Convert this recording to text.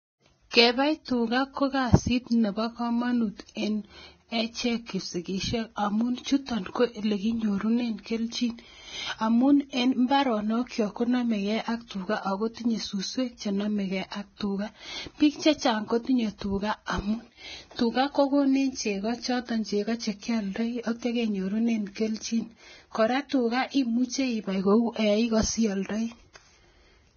Kebai tugaa ko kasit Nebo komonut en echek kipsigisiek, ak nitok ko elekinyorunen kelchin amun mbaronokchok konome gee ak tugaa ako tinye suswek chenomege ak tugaa, bik chechang kotinye tugaa ako tugaa kokonech chegoo choton chekioldooi aityoo kenyorunen kelchin. Kora tuga imuche ibai kou eik asioldooi